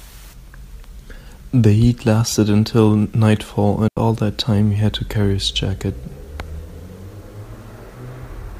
The heat lasted until nightfall, and all that time he had to carry his jacket.